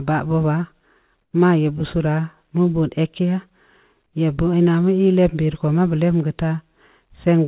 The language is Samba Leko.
boobaa, maa yebbeud suuraa, nuubood egkeya, yebbeud ina mu ii lebn beh rii koma bu lebn geu taa, seg